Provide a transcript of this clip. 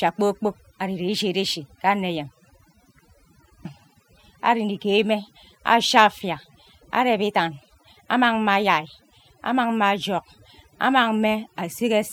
efia kpor kpok ari ire ishi ereshi ke anno enyen ari nne ikie mme ashi afia areb idan annung mme ayai amang mme ajok amang mme ase ge